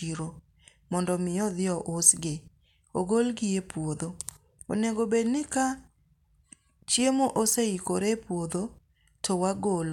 chiro mondo mi odhi ousgi. Ogol gi e podho, onego bed ni ka chiemo ose ikore e puodho to wagolo,